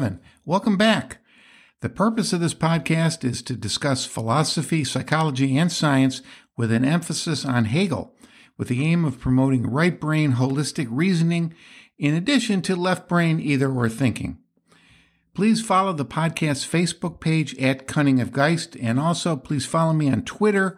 Welcome back. The purpose of this podcast is to discuss philosophy, psychology, and science with an emphasis on Hegel, with the aim of promoting right brain holistic reasoning in addition to left brain either or thinking. Please follow the podcast's Facebook page at Cunning of Geist, and also please follow me on Twitter,